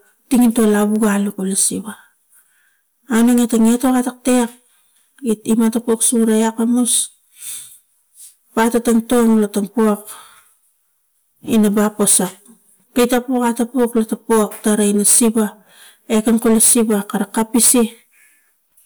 tangintol avu ga lovu kula siva, aunenge ta etoka tektek git ima po tak siva akamus wa ta tongtong ta tapiak ina bapo sa, kai ta po atapuk lo ta pok tarai lo siva e kam kule siva kapis e